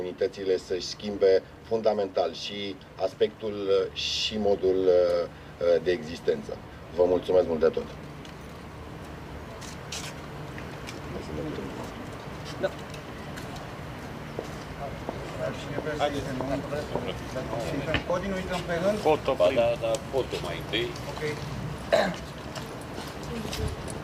comunitățile să-și schimbe fundamental și aspectul uh, și modul uh, uh, de existență. Vă mulțumesc mult de tot! Da. Foto, ba, da, da, foto mai întâi. Ok.